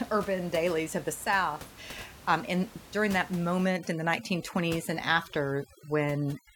urban dailies of the South, um, in during that moment in the 1920s and after, when